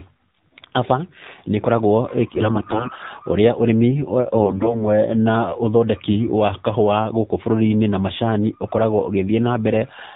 AFA nĩ ĩkoragwo ĩkĩramata ũrĩa ũrĩmi oũndũ ũmwe na ũthondeki wa kahũa gũkũ bũrũri-inĩ na macani ũkoragwo ũgĩthiĩ nambere,